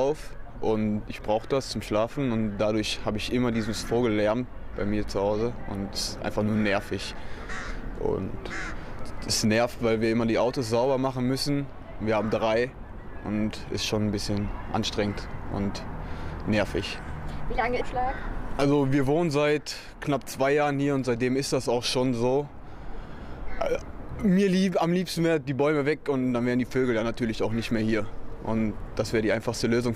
auf und ich brauche das zum Schlafen und dadurch habe ich immer dieses Vogelärm bei mir zu Hause und einfach nur nervig. Und es nervt, weil wir immer die Autos sauber machen müssen. Wir haben drei und ist schon ein bisschen anstrengend und nervig. Wie lange ist Schlag? Also wir wohnen seit knapp zwei Jahren hier und seitdem ist das auch schon so. Äh, mir lieb, am liebsten wären die Bäume weg und dann wären die Vögel ja natürlich auch nicht mehr hier. Und das wäre die einfachste Lösung